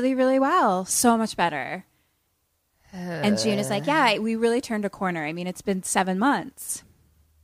really well, so much better. Uh. And June is like, "Yeah, we really turned a corner. I mean, it's been 7 months."